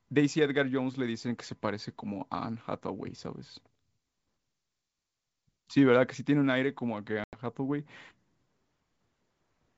Daisy Edgar Jones le dicen que se parece como a Anne Hathaway, ¿sabes? Sí, ¿verdad? Que sí tiene un aire como a que Anne Hathaway.